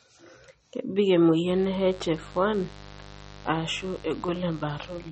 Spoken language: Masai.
kebik emoyian e HFI aashu egol ebaata